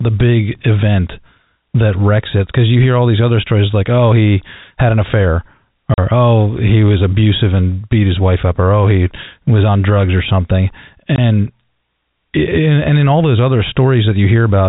the big event that wrecks it? Because you hear all these other stories like, oh, he had an affair, or oh, he was abusive and beat his wife up, or oh, he was on drugs or something, and in, and in all those other stories that you hear about,